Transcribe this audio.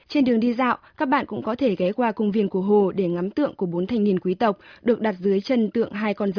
Trên đường đi dạo, các bạn cũng có thể ghé qua công viên của hồ để ngắm tượng của bốn thanh niên quý tộc được đặt dưới chân tượng hai con